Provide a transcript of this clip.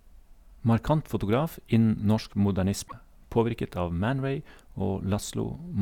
Markant fotograf innen norsk modernisme, påvirket av Man Ray og Laszlo